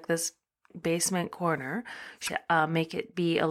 this basement corner. to uh, make it be a